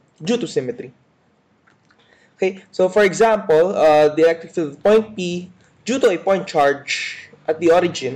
due to symmetry. Okay, so for example, uh, the electric field of point P due to a point charge at the origin